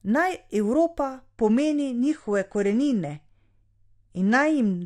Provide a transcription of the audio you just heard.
Naj Evropa pomeni njihove korenine in naj jim